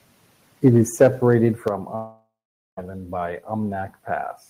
It is separated from Island by Umnak Pass.